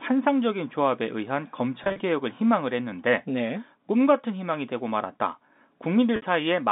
환상적인 조합에 의한 검찰 개혁을 희망을 했는데 네. 꿈 같은 희망이 되고 말았다. 국민들 사이에